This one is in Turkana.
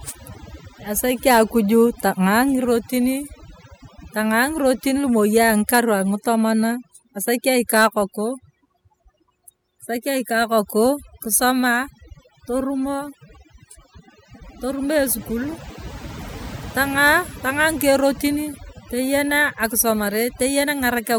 Asakia akuju tang’aa ng’irotin, tang’aa ngirotin lumoi ng’ikar alutomon, asakia ikaa koku asakia ikaa koku kisoma, torumo. torumo esukul, tang’aa tang’aa ng’ikerotini, toyen akisomare, teyen king. arak